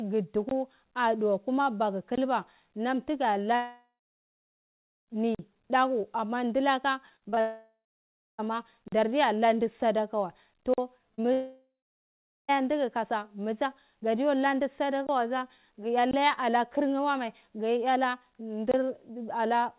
guduka kuma magu dulba ham tuga nam daleu ama dunaka dar ma dardiya na ndai sudoku wai toh mhudza za mida gadiya la ndu soddlea wa gaa laya lakur nheh mai ga yala ndur